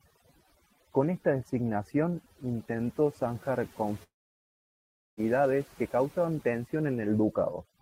Con esta designación intentó zanjar conflictos rivalidades que causaban tensión en el ducado.